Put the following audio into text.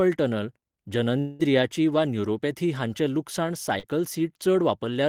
tunnel, जननेंद्रियाची वा neuropathy हांचें लुकसाण सायकल सीट चड वापरल्यार